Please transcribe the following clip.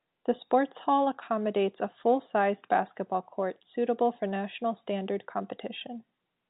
The sportshall accommodates a full-sized basketball court suitable for national standard competition.